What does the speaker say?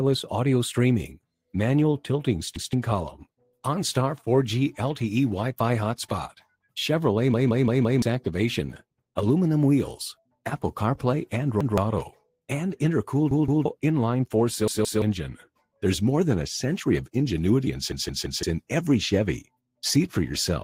wireless audio streaming, manual tilting steering column, OnStar 4G LTE Wi-Fi hotspot, Chevrolet MyLink voice activation, aluminum wheels, Apple CarPlay Android Auto, and intercooled turbo inline four-cylinder engine. There's more than a century of ingenuity and significance in every Chevy. See it for yourself